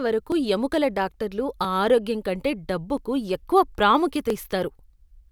వరకు ఎముకల డాక్టర్లు ఆరోగ్యం కంటే డబ్బుకు ఎక్కువ ప్రాముఖ్యత ఇస్తారు.